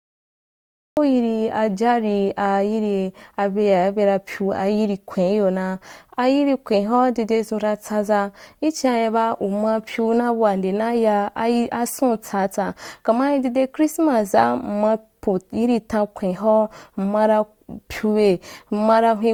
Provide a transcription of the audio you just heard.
yirî a jarì a yiri abea bera pyu ayiri kwen i yonaa ayiri kwen hoa dede zua ra tsaza, ichin’ayeba umaspyu na buan nde yaa ayi asuntsa tsaa, kama yiri dede krismasra m mmapo yiri tankwen hoa m mara pyube, m mara hwen